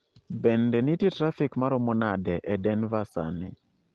Bende nitie trafik maomo nade e Denver sani?